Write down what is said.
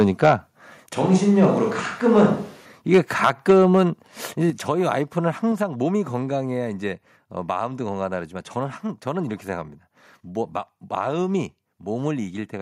그러니까 정신력으로 가끔은 이게 가끔은 이제 저희 와이프는 항상 몸이 건강해야 이제 어, 마음도 건강하다 그러지만 저는 항, 저는 이렇게 생각합니다. 뭐 마, 마음이 몸을 이길 때가